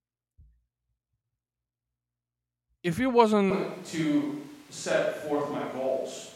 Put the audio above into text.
if it wasn't to set forth my goals,